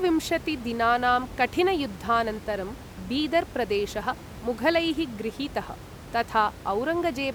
सप्तविंशतिदिनानां कठिनयुद्धानन्तरं, बीदर् प्रदेशः मुघलैः गृहीतः, तथा औरङ्गजेबः